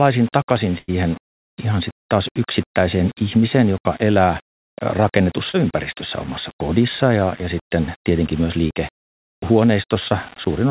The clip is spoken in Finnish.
palaisin takaisin siihen ihan sitten taas yksittäiseen ihmiseen, joka elää rakennetussa ympäristössä omassa kodissa ja, ja sitten tietenkin myös liikehuoneistossa. Suurin